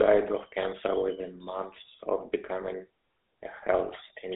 died of cancer within months of becoming a Hells